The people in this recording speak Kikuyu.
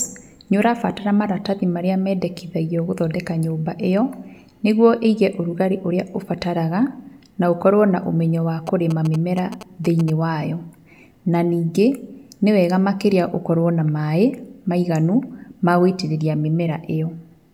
nĩ ũrabatara maratathi marĩa mendekithagio gũthondeka nyũmba ĩyo, nĩguo ĩige ũrugarĩ ũrĩa ũbataraga, na ũkorwo na ũmenyo a kũrĩma mĩmera thĩinĩ wayo, na ningĩ nĩ wega makĩrĩa ũkorwo na maĩ maiganu ma gũitĩrĩria mĩmera ĩyo.